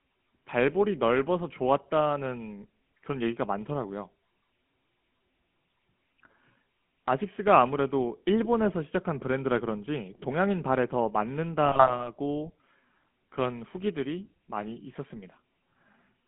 발볼이 넓어서 좋았다는 그런 얘기가 많더라고요. 아식스가 아무래도 일본에서 시작한 브랜드라 그런지 동양인 발에 더 맞는다고 그런 후기들이 많이 있었습니다.